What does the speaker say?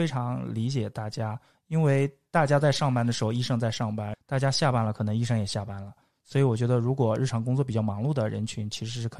常理解大家，因为大家在上班的时候，医生在上班；大家下班了，可能医生也下班了。所以我觉得，如果日常工作比较忙碌的人群，其实是可